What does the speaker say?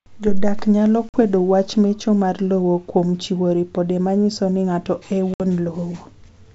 Jodak nyalo kwedo wach mecho mar lowo kuom chiwo ripode manyiso ni ng'ato e wuon lowo.